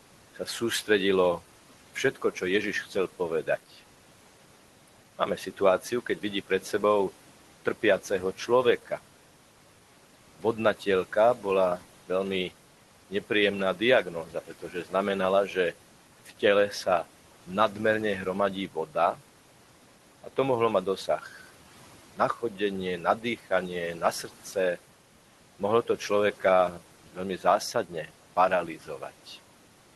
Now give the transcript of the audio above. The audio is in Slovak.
sa sústredilo všetko, čo Ježiš chcel povedať. Máme situáciu, keď vidí pred sebou trpiaceho človeka. Vodnatielka bola veľmi nepríjemná diagnóza, pretože znamenala, že v tele sa nadmerne hromadí voda a to mohlo mať dosah na chodenie, na dýchanie, na srdce. Mohlo to človeka veľmi zásadne paralizovať.